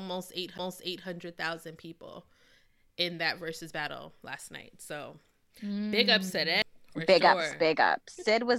almost eight hundred thousand people in that versus battle last night. So mm. big ups to mm. them. Big sure. ups, big ups. Sid was